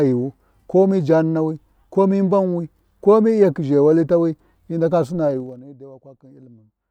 ghiwu, komi jani nawi komi mbanwi, komi iyakhi ʒhewali tawi hyi ndaka Sina ghiwu ghanidai wakwa khin Ilimina,